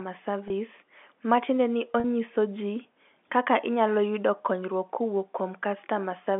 service matiende ni onyiso jii kaka inyalo yudo konyruok kowuok kuom customer